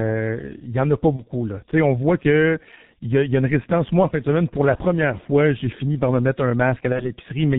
il y en a pas beaucoup, là. sais on voit que il y, a, une résistance. Moi, en fin de semaine, pour la première fois, j'ai fini par me mettre un masque, aller l'épicerie, mais